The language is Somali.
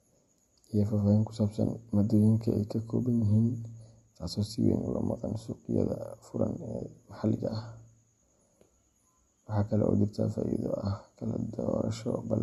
iyo faahfaahin ku saabsan maaddooyinka ay ka kooban yihiin taasoo si weyn uga maqan suuqyada furan ee maxalliga ah. Waxaa kale oo jirta faa’iido ah kala-doorasho